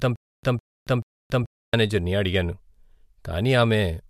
మేనేజర్ని అడిగాను, కానీ ఆమె